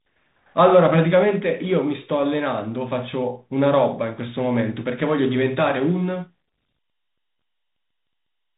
Allora, praticamente io mi sto allenando, faccio una roba in questo momento perché voglio diventare un...